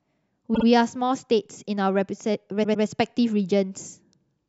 we are small states in our respective regions